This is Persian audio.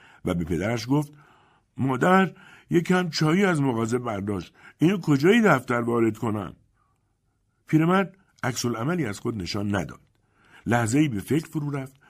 و به پدرش گفت مادر کم چایی از مغازه برداشت اینو کجای دفتر وارد کنم پیرمرد عکس عملی از خود نشان نداد لحظه ای به فکر فرو رفت